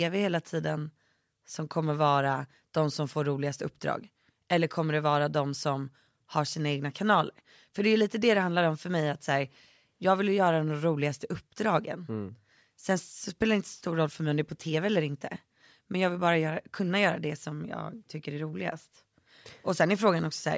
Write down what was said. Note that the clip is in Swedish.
tv hela tiden som kommer vara de som får roligast uppdrag? Eller kommer det vara de som har sina egna kanaler? För det är lite det det handlar om för mig att så jag vill ju göra de roligaste uppdragen. Mm. Sen spelar det inte så stor roll för mig om det är på tv eller inte. Men jag vill bara göra, kunna göra det som jag tycker är roligast. Och sen är frågan också så här,